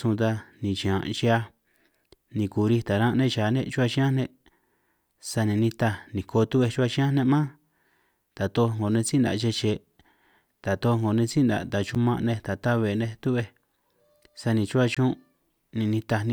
tan ni chiñan' chaj ni kurij taran' ne' cha ne' chuhuá chiñán' sani nitaj niko tu'béj chuhua chiñánj ne' mánj, taj toj 'ngo nej sí' 'na' chej che' ta toj 'ngo nej sí' 'na' ta chuman' nej ta tabe nej tu'béj, sani chuhua chiñún' ni nitaj